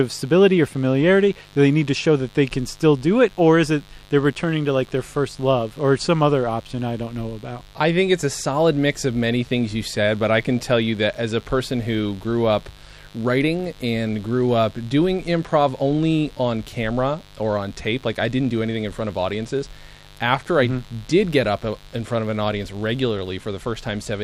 of stability or familiarity do they need to show that they can still do it or is it they're returning to like their first love or some other option i don't know about i think it's a solid mix of many things you said but i can tell you that as a person who grew up writing and grew up doing improv only on camera or on tape like i didn't do anything in front of audiences after I mm-hmm. did get up uh, in front of an audience regularly for the first time seven